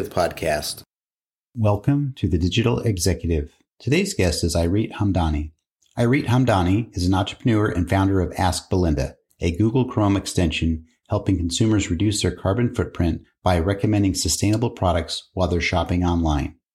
Podcast. Welcome to the Digital Executive. Today's guest is Irete Hamdani. Irete Hamdani is an entrepreneur and founder of askBelynda, a Google Chrome extension helping consumers reduce their carbon footprint by recommending sustainable products while they're shopping online.